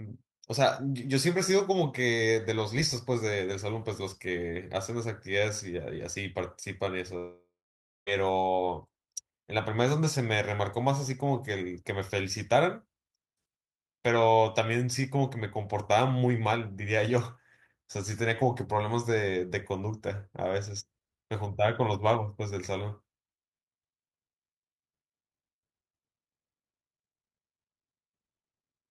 o sea, yo, yo siempre he sido como que de los listos, pues, de- del salón, pues, los que hacen las actividades y, y así participan y eso, Pero en la primera es donde se me remarcó más así como que, el- que me felicitaran, pero también sí como que me comportaba muy mal, diría yo. O sea, sí tenía como que problemas de, de conducta a veces. Me juntaba con los vagos, pues, del salón.